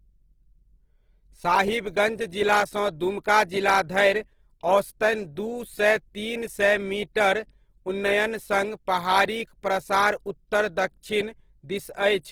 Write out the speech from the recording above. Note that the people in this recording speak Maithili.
साहिबगञ्ज जिलासँ दुमका जिला धरि औसतन दू सए तीन सए मीटर उन्नयन सङ्ग पहाड़ीक प्रसार उत्तर दच्छिन दिस अछि।